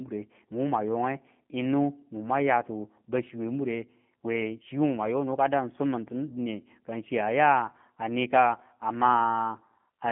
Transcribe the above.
mwure, mumwan yonge mwa yati bachi we mure we chi mwan yonge nibu dan sumin tidu kaya nika